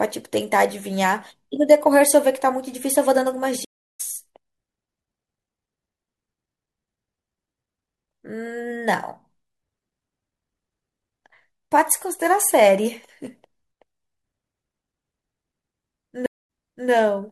pra, tipo, tentar adivinhar. E no decorrer, se eu ver que tá muito difícil, eu vou dando algumas dicas. Hum, Não. Pode se considerar série. Não.